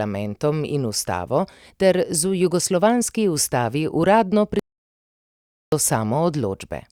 parlamentom in ustavo ter z v jugoslovanski ustavi uradno do samoodločbe.